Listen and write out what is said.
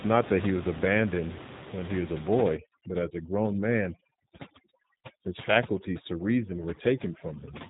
not that he was abandoned when he was a boy, but as a grown man, his faculties to reason were taken from him.